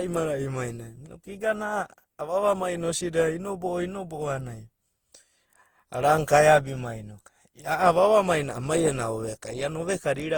mara'i mainai. Igana a'a vavamaina osida inobo'o inobo'o a'anai rana ka eabimai. A'a vavamaina a'ana mai ena oveka inok ai iana ovekada